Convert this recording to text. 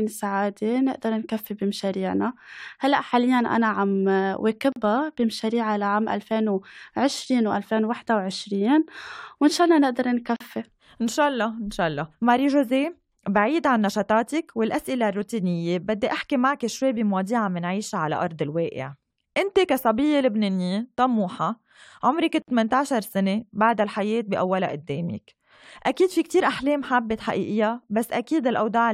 السعادة نقدر نكفي بمشاريعنا هلأ حاليا أنا عم واكبها بمشاريعها لعام 2020 و2021 وإن شاء الله نقدر نكفي إن شاء الله إن شاء الله ماري جوزي بعيد عن نشاطاتك والأسئلة الروتينية بدي أحكي معك شوي بمواضيع عم نعيشها على أرض الواقع أنت كصبية لبنانية طموحة عمرك 18 سنة بعد الحياة بأولها قدامك أكيد في كتير أحلام حابة تحققيها بس أكيد الأوضاع